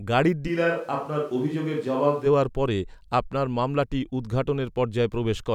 গাড়ির ডিলার আপনার অভিযোগের জবাব দেওয়ার পরে, আপনার মামলাটি উদ্ঘাটনের পর্যায়ে প্রবেশ